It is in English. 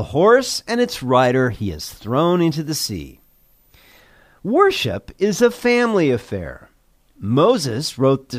horse and its rider he has thrown into the sea. Worship is a family affair. Moses wrote the